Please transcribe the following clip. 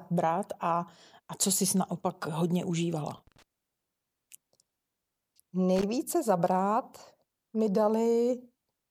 zabrat a, a co jsi naopak hodně užívala. Nejvíce zabrat mi dali